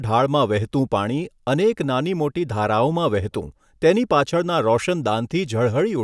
ઢાળમાં વહેતું પાણી અનેક નાની મોટી ધારાઓમાં વહેતું તેની પાછળનાં રોશનદાનથી જળહળી